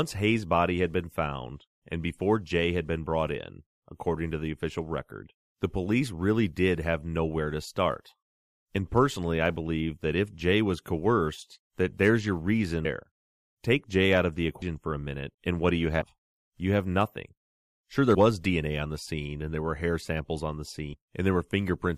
Hae's body had been found, and before Jay had been brought in, according to the official record, the police really did have nowhere to start. And personally, I believe that if Jay was coerced, that there's your reason there. Take Jay out of the equation for a minute, and what do you have? You have nothing. Sure, there was DNA on the scene, and there were hair samples on the scene, and there were fingerprints